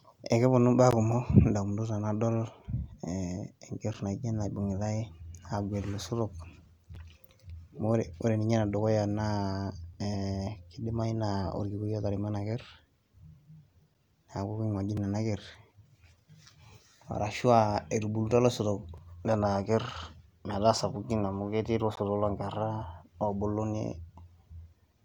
Ekeponu imbaa kumok ndamunit tenadol enkerr naaijo ena ibung'itai aaguet iloisotok ore ninye enedukuya naa ee kidimayu naa orkikuoi otaremo ena kerr neeku keng'ojine ena kerr arashu aa etubulutua iloisotok lena kerr aa sapukin amu ketii iloisotok loonkerra oobulu elo